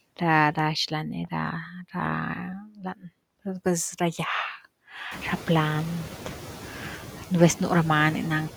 ra-ra, ra xilani ra-ra-ra, ra lat rh’dis, ra gyag, ra plant, nú vez nú ra many na